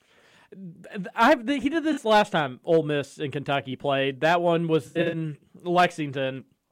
I he did this last time Ole Miss and Kentucky played. That one was in Lexington,